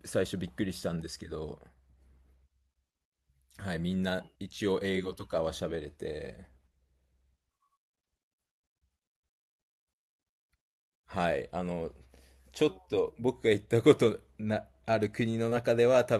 最初びっくりしたんですけど、はい、みんな一応英語とかは喋れて、はい。あの、ちょっと僕が行ったことな、ある国の中では多